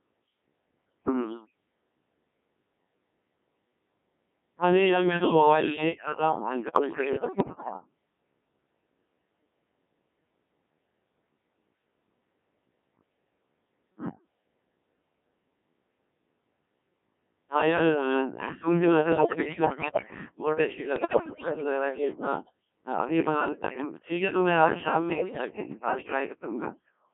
हम्म हाँ नहीं यार मैं तो ऑयल नहीं खाता हूँ हल्का फुल्का ही डालूंगा हाँ हम्म। हाँ यार अ, सुन के तो ऐसा लग रहा है कि यार मैं बहुत टेस्टी लग रहा है मैं तो ऐसा लग रहा है कि इतना अ, अभी बना लूँ जाके ठीक है तो मैं आज शाम में ही जाके आज ट्राई करूंगा